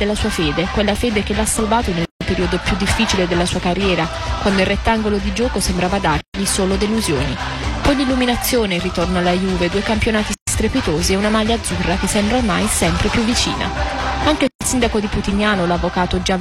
della sua fede, quella fede che l'ha salvato nel periodo più difficile della sua carriera, quando il rettangolo di gioco sembrava dargli solo delusioni. Poi l'illuminazione, il ritorno alla Juve, due campionati strepitosi e una maglia azzurra che sembra ormai sempre più vicina. Anche il sindaco di Putignano, l'avvocato Gian